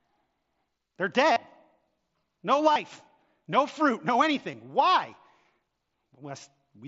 They're dead. No life, no fruit, no anything. Why? We